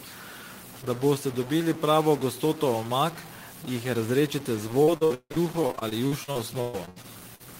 Da boste dobili pravo gostoto omak, jih razredčite z vodo, juho ali jušno osnovo.